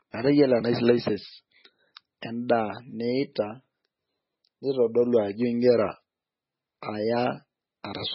iyiolo ena license edaa niita. nitodolu ajo igira aya, arashu